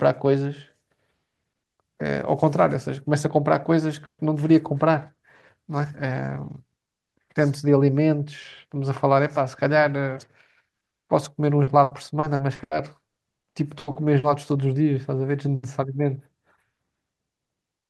coisas eh, ao contrário, ou seja, começo a comprar coisas que não deveria comprar, não é? Eh, tanto de alimentos, estamos a falar, epá, se calhar eh, posso comer um gelado por semana, mas se calhar tipo estou a comer gelados todos os dias, estás a ver, desnecessariamente.